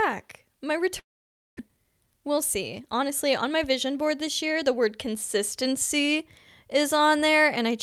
back. My return. We'll see. Honestly, on my vision board this year, the word consistency is on there, and I